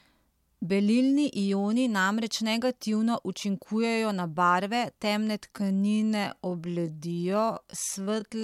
Belilni ioni namreč negativno učinkujejo na barve, temne tkanine obledijo, svetle